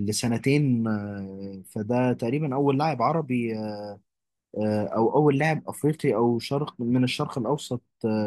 لسنتين آه، فده تقريبا أول لاعب عربي آه، او اول لاعب افريقي او شرق من الشرق الاوسط آه،